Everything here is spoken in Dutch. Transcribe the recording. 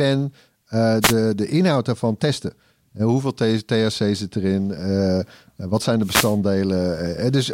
pen eh, de, de inhoud daarvan testen. En hoeveel THC zit erin? wat zijn de bestanddelen? dus